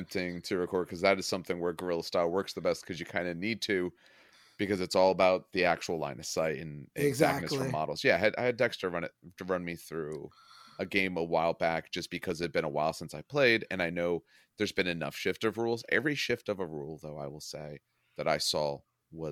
attempting to record because that is something where guerrilla style works the best because you kind of need to because it's all about the actual line of sight and exactly. for models. Yeah, I had, I had Dexter run it to run me through a game a while back just because it'd been a while since I played and I know there's been enough shift of rules. Every shift of a rule though, I will say that I saw was